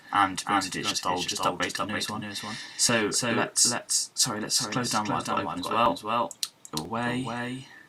And to be honest with you, it's just I'll just upgrade to the newest one. So let's, sorry, let's close down what I've got open as well. Go away.